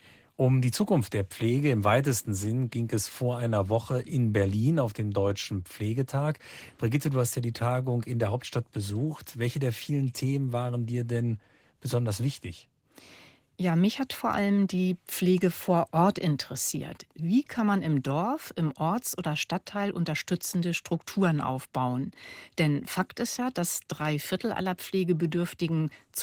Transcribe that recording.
Um die Zukunft der Pflege im weitesten Sinn ging es vor einer Woche in Berlin auf dem Deutschen Pflegetag. Brigitte, du hast ja die Tagung in der Hauptstadt besucht. Welche der vielen Themen waren dir denn besonders wichtig? Ja, mich hat vor allem die Pflege vor Ort interessiert. Wie kann man im Dorf, im Orts- oder Stadtteil unterstützende Strukturen aufbauen? Denn Fakt ist ja, dass drei Viertel aller Pflegebedürftigen zu